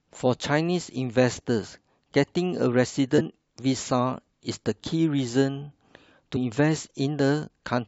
for Chinese investors getting a resident visa is the key reason to invest in the